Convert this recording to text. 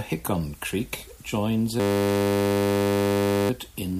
Wissahickon Creek joins it in